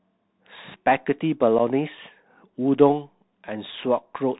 Spaghetti Bolognese Udon and Sauerkraut